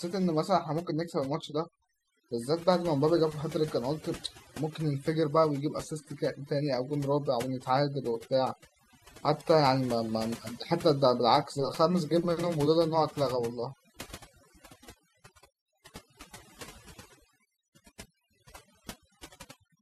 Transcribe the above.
إن مثلا احنا ممكن نكسب الماتش ده بالذات بعد ما مبابي جاب هاتريك أنا قلت ممكن ينفجر بقى ويجيب أسيست كا- تاني أو جون رابع ونتعادل وبتاع حتى يعني ما ما ما- حتى ده بالعكس ده خمس جيم منهم وده إن هو اتلغى والله